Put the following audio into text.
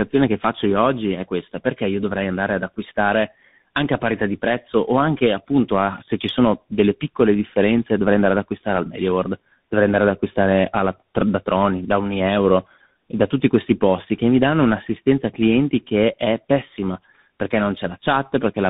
che faccio io oggi è questa, perché io dovrei andare ad acquistare anche a parità di prezzo o anche appunto a, se ci sono delle piccole differenze dovrei andare ad acquistare al MediaWorld, dovrei andare ad acquistare alla, da Troni, da ogni euro, da tutti questi posti che mi danno un'assistenza a clienti che è pessima perché non c'è la chat, perché la